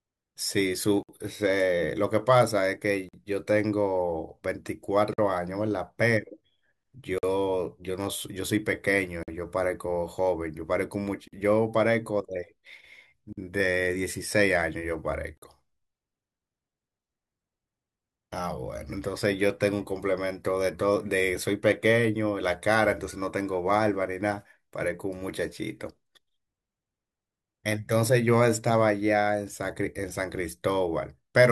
Sí, su, se- lo que pasa es que yo tengo 24 años, ¿verdad? Pero yo, yo no, s- yo soy pequeño, yo parezco joven, yo parezco mucho, yo parezco de, de 16 años, yo parezco. Ah, bueno, entonces yo tengo un complemento de todo, de soy pequeño, la cara, entonces no tengo barba ni nada, parezco un muchachito. Entonces yo estaba allá en San, Cri- en San Cristóbal, pero